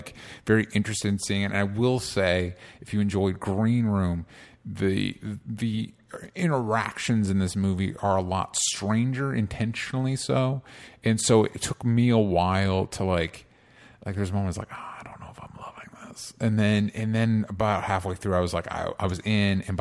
very interesting in seeing it. And I will say, if you enjoyed Green Room, the the interactions in this movie are a lot stranger intentionally so and so it took me a while to like like there's moments like oh, i don't know if i'm loving this and then and then about halfway through i was like I, I was in and